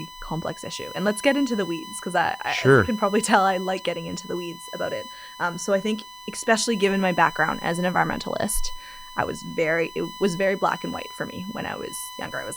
complex issue. And let's get into the weeds because I, sure. can probably tell I like getting into the weeds about it. Um, so I think, especially given my background as an environmentalist, I was very it was very black and white for me when I was younger. I was